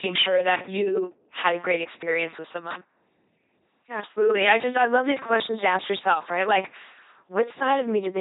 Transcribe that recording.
sure that you had a great experience with someone. Absolutely. I just, I love these questions to ask yourself, right? Like, what side of me did they